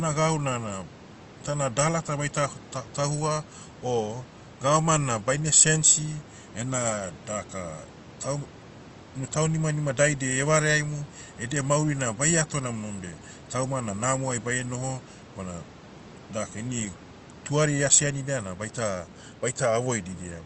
ena gau nana, tana dala ta baita k- ta- tahua, o, gavaman na baine sensi, ena daka, taum- unu taunimanima daidiai evareaimu, edia mauri na baie ato namonam beh, tauma na namoai baie noho, bona daka ini, tuari asi anidia na baita- baita avoididia